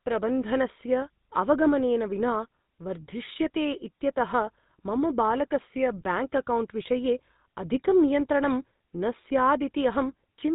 धनप्रबन्धनस्य अवगमनेन विना वर्धिष्यते इत्यतः मम बालकस्य ब्याङ्क् अकौण्ट् विषये अधिकं नियन्त्रणम् न स्यादिति अहं